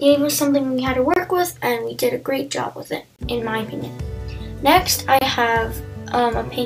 gave us something we had to work with, and we did a great job with it, in my opinion. Next, I have um, a